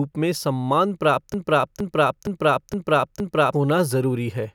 रूप में सम्मान प्राप्त होना ज़रूरी है।